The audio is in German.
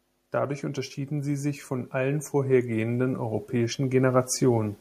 Dadurch unterschieden sie sich von allen vorhergehenden europäischen Generationen.